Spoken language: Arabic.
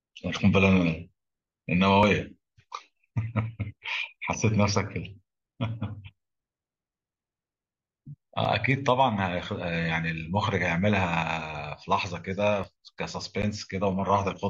مش قنبلة النووية حسيت نفسك كده آه، أكيد طبعا هيخ- آه، يعني المخرج هيعملها في لحظة كده كسسبنس كده ومرة واحدة يخض